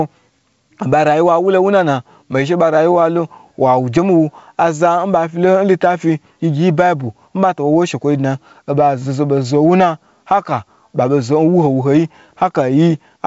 nba rayiwa wulo nwunana ma ge she ba rayuwalo, wa pyi tu wa je mi wu aza ba filo litifi gyi gyi yi n baibu nba rayuwa bo zo nwa na ba bo zo nwuna ba bozo nwu ho wu hoyi aka